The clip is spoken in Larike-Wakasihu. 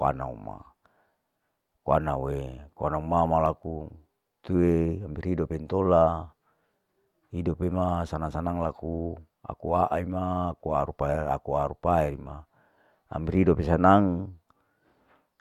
ana uma, kuanau e kuanau mama laku tue negeri duapentola, hidope ma sanang sanang laku, aku aa uma aku rupae, aku rupae ma, amir hidope sanang,